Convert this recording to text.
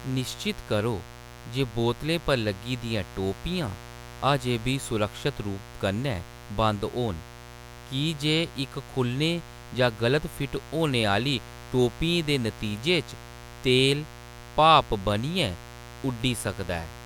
निश्चत करो जे बोतलें पर लग्गी दियां टोपियां अजें बी सुरक्षत रूप कन्नै बंद होन, की जे इक खु'ल्लने जां गलत फिट होने आह्‌‌‌ली टोपी दे नतीजे च तेल भाप बनियै उड्डी सकदा ऐ।